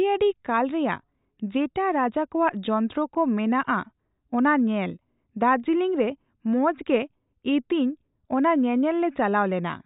ᱟᱹᱰᱤ ᱠᱟᱞ ᱨᱮᱭᱟᱜ ᱡᱮᱴᱟ ᱨᱟᱡᱟ ᱠᱚᱣᱟᱜ ᱡᱚᱱᱛᱨᱚ ᱠᱚ ᱢᱮᱱᱟᱜ ᱚᱱᱟ ᱧᱮᱞ, ᱫᱟᱨᱡᱤᱞᱤᱝ ᱨᱮ ᱢᱚᱸᱡᱽ ᱜᱮ ᱤᱛᱤᱝ ᱚᱱᱟ ᱧᱮᱧᱮᱞ ᱞᱮ ᱪᱟᱞᱟᱣ ᱞᱮᱱᱟ ᱾